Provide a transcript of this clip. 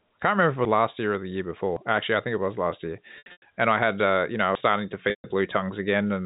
can't remember if it was last year or the year before. Actually, I think it was last year. And I had, uh, you know, I starting to feed blue tongues again, and